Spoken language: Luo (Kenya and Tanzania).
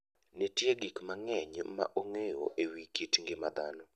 Nitie gik mang'eny ma ong'eyo e wi kit ngima dhano.